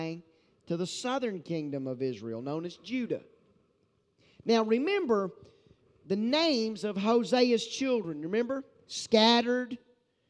to the southern kingdom of Israel, known as Judah. Now, remember the names of Hosea's children. Remember? Scattered,